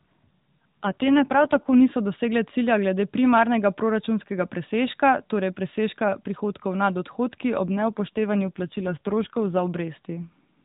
Atene prav tako niso dosegle cilja glede primarnega proračunskega presežka, torej presežka prihodkov nad odhodki ob neupoštevanju plačila stroškov za obresti.